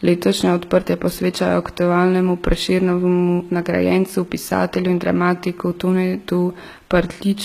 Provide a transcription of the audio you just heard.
Letošnje odprtje posvečajo aktualnemu Prešernovemu nagrajencu, pisatelju in dramatiku Tonetu Partljiču,